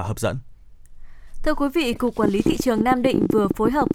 hấp dẫn. Thưa quý vị, Cục Quản lý Thị trường Nam Định vừa phối hợp với